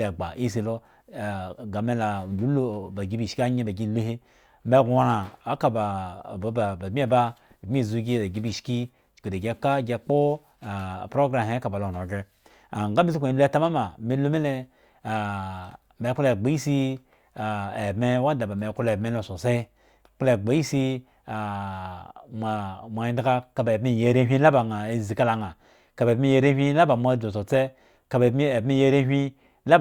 elu egba isii lo eh gama la hulu bagi bi shki huhi me go ran aka ba oba ba bmi eba mi zu gi da gi bi shki chuku da gi ka gi kpo aa programme le lo ekal ba lo ran gre ngame sukun lu tamama me lumi le me klo egba issii ebme wanda ba me eklo ebma lo sosai klo isii ma moare ndga ka ba etme yi arewhi nga ba naa zi kala aa kaba ebime yi arewgi la ba mo dzu tsotse nga